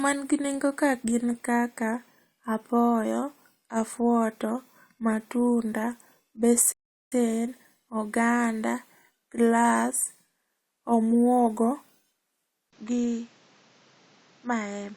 man gi nengo' kae gin kaka, apoyo, afuoto , matunda, basin ,oganda , glass omwogo gi mawembe